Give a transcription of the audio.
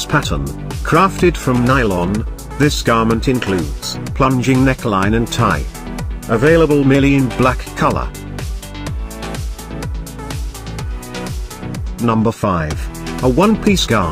pattern, crafted from nylon, this garment includes plunging neckline and tie. Available merely in black color. Number 5 a one-piece